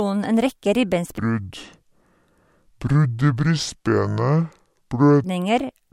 en rekke ribbensbrudd, brudd i brystbenet , blødninger,